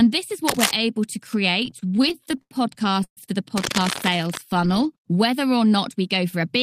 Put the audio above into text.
And this is what we're able to create with the podcast for the podcast sales funnel, whether or not we go for a big,